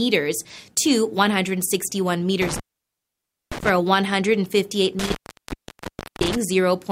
meters to 161 meters a 158